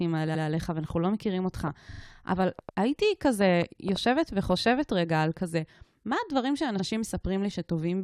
האלה עליך, ואנחנו לא מכירים אותך. אבל הייתי כזה יושבת וחושבת רגע על כזה, מה הדברים שאנשים מספרים לי שטובים